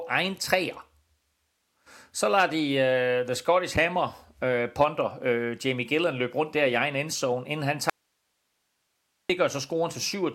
egen træer. Så lader de uh, The Scottish Hammer uh, øh, ponder uh, øh, Jamie Gillen løbe rundt der i egen endzone, inden han tager Det gør så scoren til